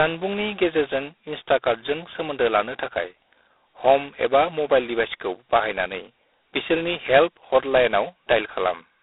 जानबुंनि गेजेरजों इंस्टाकार्टजों सोमोन्दो लानो थाखाय , हम एबा मोबाइल डिवाइसखौ बाहायनानै बिसोरनि हेल्प हटलाइनाव डायल खालाम।